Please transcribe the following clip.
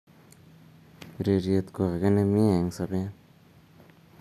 urerie ko ake nemie eng sobee.